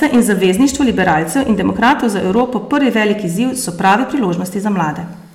in Zavezništvo liberalcev in demokratov za Evropo Prvi velik izziv so prave priložnosti za mlade.